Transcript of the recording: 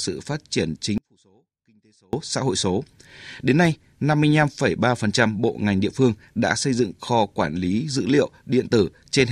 sự phát triển chính xã hội số. Đến nay, 55,3% bộ ngành địa phương đã xây dựng kho quản lý dữ liệu điện tử trên